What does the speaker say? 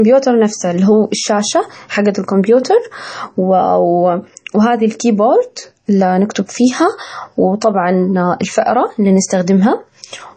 الكمبيوتر نفسه اللي هو الشاشة حجت الكمبيوتر، و و وهذي الكيبورد اللي نكتب فيها، وطبعا الفأرة اللي نستخدمها،